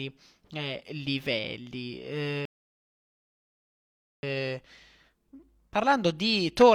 eh, livelli. Eh, parlando di Tori